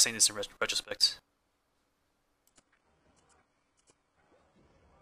saying this in retrospect.